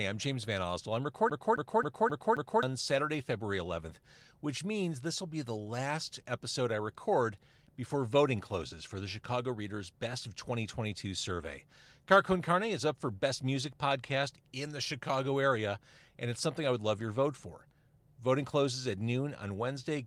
I'm James VanOsdol. I'm recording on Saturday, February 11th, which means this will be the last episode I record before voting closes for the Chicago Reader's Best of 2022 survey. Car Con Carne is up for Best Music Podcast in the Chicago area, and it's something I would love your vote for. Voting closes at noon on Wednesday.